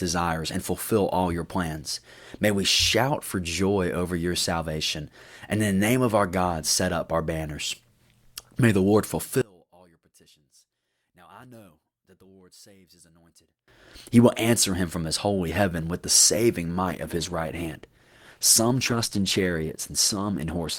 desires and fulfill all your plans. May we shout for joy over your salvation, and in the name of our God set up our banners. May the Lord fulfill all your petitions. Now I know that the Lord saves his anointed. He will answer him from his holy heaven with the saving might of his right hand. Some trust in chariots and some in horses,